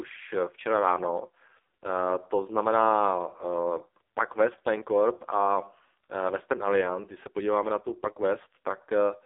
už eh, včera ráno. To znamená pak West Bancorp a Western Alliance. Když se podíváme na tu pak West, tak